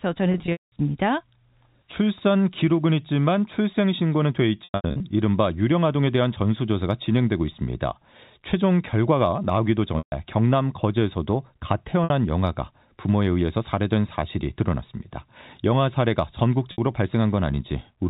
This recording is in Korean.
전해드렸습니다. 출산 기록은 있지만 출생 신고는 돼 있지 않은 이른바 유령 아동에 대한 전수조사가 진행되고 있습니다. 최종 결과가 나오기도 전에 경남 거제에서도 갓 태어난 영아가 부모에 의해서 살해된 사실이 드러났습니다. 영아 사례가 전국적으로 발생한 건 아닌지